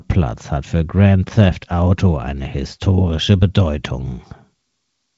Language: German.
Schrottplatz hat für Grand Theft Auto eine historische Bedeutung.